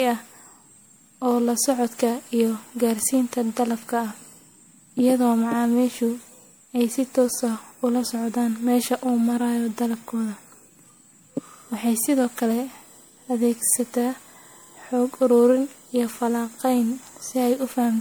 ah oo la socodka iyo gaarsiinta dalabka ah, iyadoo macaamiishu ay si toos ah ula socdaan meesha uu marayo dalabkooda. Waxay sidoo kale adeegsataa xog ururin iyo falanqeyn si ay u fahamto